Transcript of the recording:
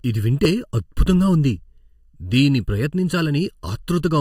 ఇది వింటే అద్భుతంగా ఉంది! దీని ప్రయత్నించాలని ఆత్రుతగా